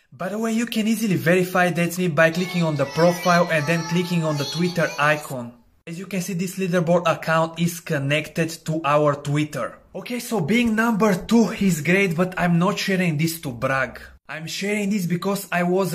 By the way, you can easily verify that's me by clicking on the profile and then clicking on the Twitter icon. As you can see, this leaderboard account is connected to our Twitter. Okay, so being number 2 is great, but I'm not sharing this to brag. I'm sharing this because I was